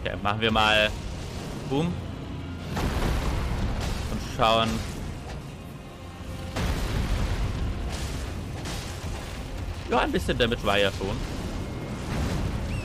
Okay, machen wir mal Boom. Und schauen, Ja, ein bisschen damit war ja schon.